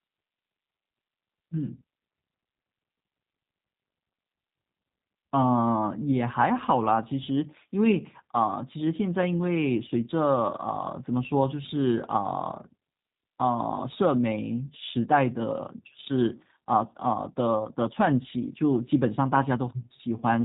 嗯。嗯，呃也还好啦。其实，因为啊、呃其实现在因为随着呃，怎么说，就是啊呃，呃社媒时代的，就是啊啊、呃呃的的串起，就基本上大家都很喜欢